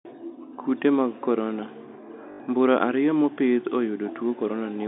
Kute mag korona: mbura ariyo mopidh oyudo tuo korona New